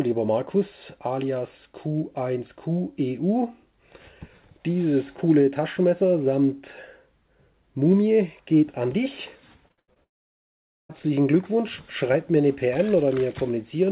lieber Markus, alias Q1QEU, dieses coole Taschenmesser samt Mumie geht an dich herzlichen Glückwunsch. Schreib mir eine PN oder mir kommunizieren